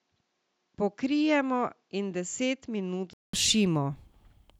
Pokrijemo in deset minut dušimo.